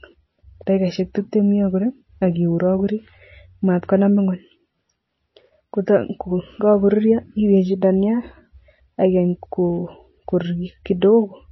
dakigoisiek timtem yon kole ak igurogurii mat konam ngwony, ye kagoruryo iwe chito yon ak igany koruryo kidogo